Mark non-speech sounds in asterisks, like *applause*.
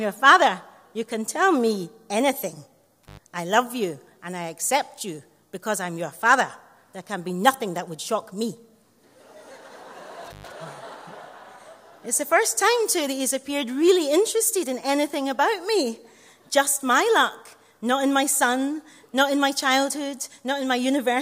your father. You can tell me anything. I love you and I accept you because I'm your father. There can be nothing that would shock me. *laughs* it's the first time, too, that he's appeared really interested in anything about me. Just my luck, not in my son, not in my childhood, not in my university